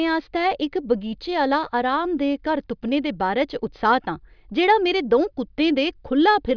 आस्तै इक बगीचे आह्‌ला आरामदेह् घर तुप्पने दे बारै च उत्साह्त आं, जेह्ड़ा मेरे द'ऊं कुत्तें दे खु'ल्ला